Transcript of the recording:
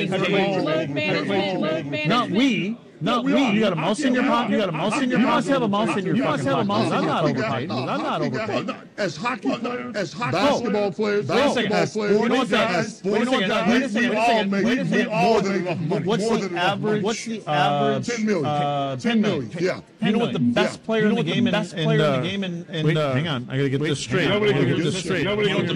is games have played too many. Load management. Not we. Yeah, we are. You got a mouse in your pocket? Hockey you must have a mouse in your fucking pocket. No, I'm not overpaid. Guy, well, no, as hockey players, oh. basketball oh, players, wait a second. As sports you know what guys, wait a second. Wait we, a second. We all make more, than enough money. What's the average? Uh, Ten million. Ten million. Yeah. You know what the best player in the game in in uh, wait, hang on. I got to get this straight. Nobody can hear